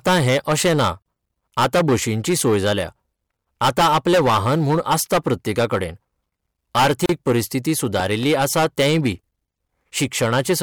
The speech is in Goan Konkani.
आतां हें अशें ना आतां बशींचीं सोय जाल्या आतां आपलें वाहन म्हूण आसता प्रत्येका कडेन आर्थीक परिस्थिती सुदारिल्ली आसा तेंय बी शिक्षणाचे